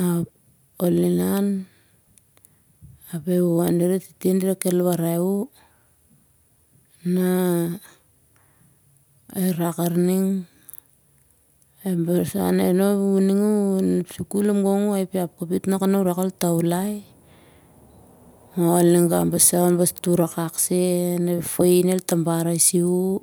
E wan dira e tete dira ki warah oh na el rak lar ning, lar uh ning uh haning an sukul gong uh haiapiang kapit sur ol taulah. Ma ol ninga basa ol tur akak sen ep fain el tabar aisi uh.